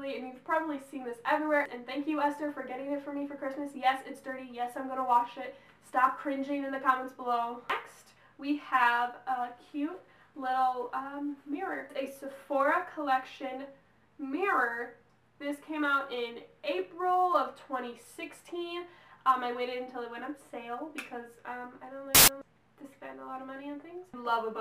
and you've probably seen this everywhere and thank you Esther for getting it for me for Christmas. Yes, it's dirty. Yes, I'm gonna wash it. Stop cringing in the comments below. Next, we have a cute little um, mirror. a Sephora collection mirror. This came out in April of 2016. Um, I waited until it went on sale because um, I don't like to spend a lot of money on things. I love a